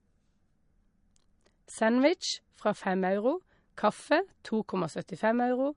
Sandwich fra 5 euro, kaffe 2,75 euro,